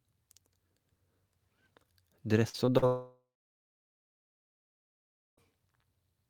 Dress og